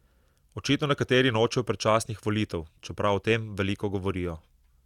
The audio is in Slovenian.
Očitno nekateri nočejo predčasnih volitev, čeprav o tem veliko govorijo.